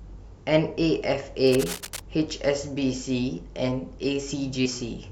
N A F A H S B C and A C J C